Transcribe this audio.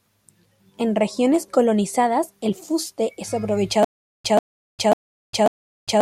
En regiones colonizadas el fuste es aprovechado